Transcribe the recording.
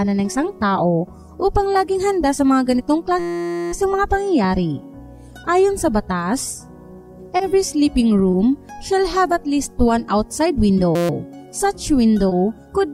ng isang tao upang laging handa sa mga ganitong klaseng mga pangyayari. Ayon sa batas, every sleeping room shall have at least one outside window Such window could